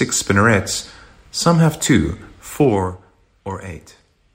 six spinnerets, some have two, four, or eight.